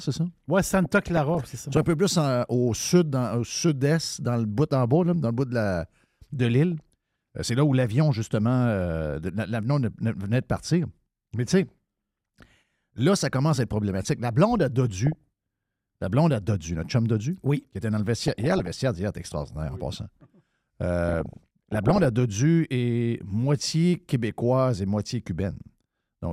c'est ça? Oui, Santa Clara, c'est ça. C'est un peu plus euh, au sud, dans, sud-est, dans le bout en bas, là, dans le bout de la de l'île. Euh, c'est là où l'avion, justement, euh, l'avion venait de partir. Mais tu sais, là, ça commence à être problématique. La blonde à Dodu, la blonde à Dodu, notre chum Dodu, oui. qui était dans le vestiaire. Hier, le vestiaire d'hier est extraordinaire en passant. la blonde à Dodu est moitié québécoise et moitié cubaine. Donc,